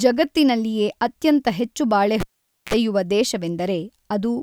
ಜಗತ್ತಿನಲ್ಲಿಯೇ ಅತ್ಯಂತ ಹೆಚ್ಚು ಬಾಳೆಹಣ್ಣು ಬೆಳೆಯುವ ದೇಶವೆಂದರೆ ಅದು